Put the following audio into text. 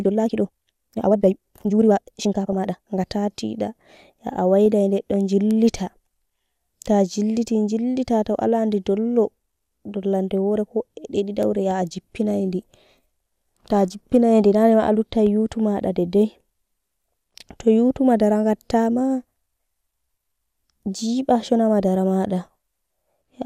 dollaki do, yo a waddai njuriwa shinkafa maɗa nga tatida, yo a wailai nder don jillita, tajilliti jillita taw aladi dollo dollande, ko e didaure yo a jippinaidi, ta jippinaidi nanema a luttai yutu maɗa de dai, to yutu madara ngatta ma, njiba shona madara maɗa yo